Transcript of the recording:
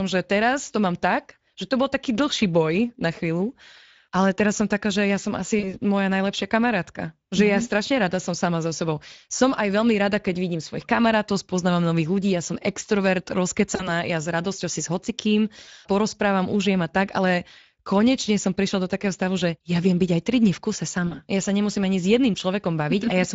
som, že teraz to mám tak, že to bol taký dlhší boj na chvíľu. Ale teraz som taká, že ja som asi moja najlepšia kamarátka. Že mm-hmm. ja mhm. strašne rada som sama so sebou. Som aj veľmi rada, keď vidím svojich kamarátov, spoznávam nových ľudí, ja som extrovert, rozkecaná, ja s radosťou si s hocikým, porozprávam, užijem a tak, ale konečne som prišla do takého stavu, že ja viem byť aj 3 dní v kuse sama. Ja sa nemusím ani s jedným človekom baviť a ja som